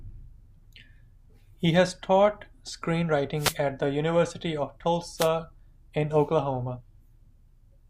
He has taught screen writing at the University of Tulsa in Oklahoma.